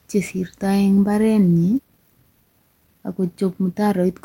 che sirtoi en mbarenyin. Ak kochob mutaroit